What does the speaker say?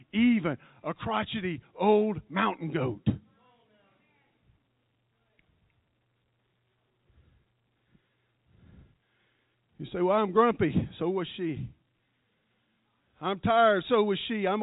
even a crotchety old mountain goat. You say, Well, I'm grumpy. So was she. I'm tired. So was she. I'm